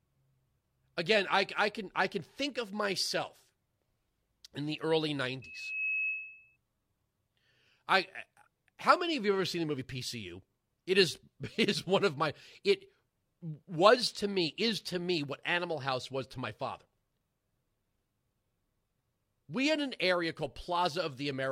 Again, I, I, can, I can think of myself in the early 90s. I, how many of you have ever seen the movie PCU? It is, it is one of my, it was to me, is to me what Animal House was to my father we had an area called Plaza of the